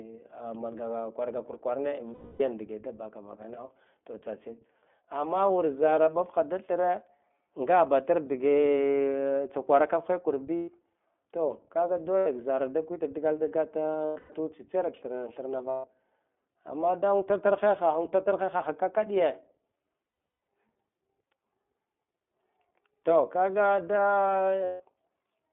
amar kwarga kur kwarane kurdiyan dge da baka vakaniho e tsatsin amma wur zara ɓatkha da thre ngaha batara dge tsakwarahafhekur bi to kaga kwerak zara da kuitak dagal da dagal ta gatu tsakwerak thran thrna vaka amma da unktatrhe untalarhehahah ka kaɗiye to kaga